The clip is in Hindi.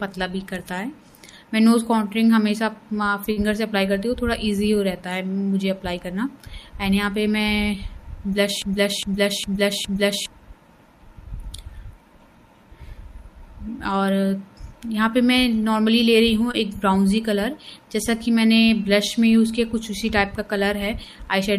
पतला भी करता है मैं नोज़ काउंटरिंग हमेशा फिंगर से अप्लाई करती हूँ थोड़ा ईजी हो रहता है मुझे अप्लाई करना एंड यहाँ पे मैं ब्लश और यहाँ पे मैं नॉर्मली ले रही हूँ एक ब्राउनजी कलर जैसा कि मैंने ब्लश में यूज़ किया कुछ उसी टाइप का कलर है आई